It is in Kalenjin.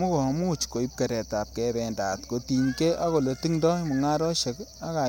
komuch koib keretab kebendat, kotiny gee ak ele tingdo mungarosiek ak